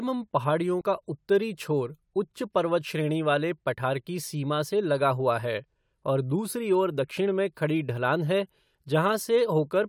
पहाड़ियों का उत्तरी छोर उच्च पर्वतश्रेणी वाले पठार की सीमा से लगा हुआ है और दूसरी ओर दक्षिण में खड़ी ढलान है जहाँ से होकर